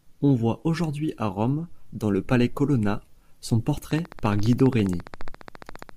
On voit aujourd'hui à Rome, dans le palais Colonna, son portrait par Guido Reni.